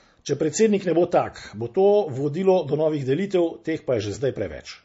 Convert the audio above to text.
Če predsednik ne bo tak, bo to vodilo do novih delitev, teh pa je že zdaj preveč.